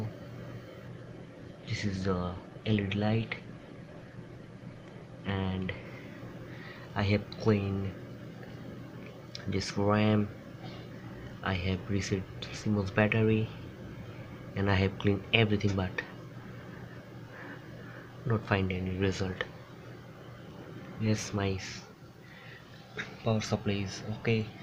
this is the LED light and I have cleaned this RAM I have reset CMOS battery and I have cleaned everything but not find any result yes mice power supplies okay